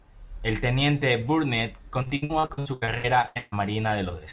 El teniente "Burnett" continúa con su carrera en la Marina de los